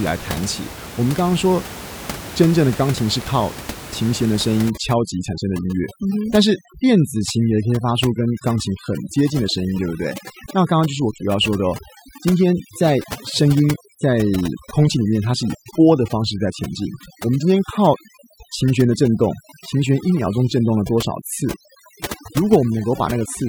来谈起。我们刚刚说，真正的钢琴是靠。琴弦的声音敲击产生的音乐，但是电子琴也可以发出跟钢琴很接近的声音，对不对？那刚刚就是我主要说的哦。今天在声音在空气里面，它是以波的方式在前进。我们今天靠琴弦的震动，琴弦一秒钟震动了多少次？如果我们能够把那个次